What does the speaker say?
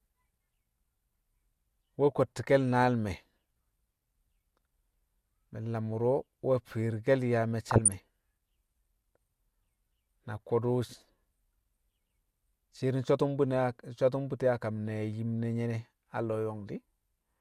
nwe̱ kwe̱tti̱ke̱l naal me̱, mi̱ nlam wṵro̱ we̱ fi̱i̱rke̱l yaa me̱cce̱l me̱, na ko̱du̱ sh, shi̱i̱r nso̱tu̱ng bu̱ na- nso̱tu̱ng bṵti̱ a kam ne̱ yim ne̱ nye̱ a lo̱o̱ yo̱ng di̱,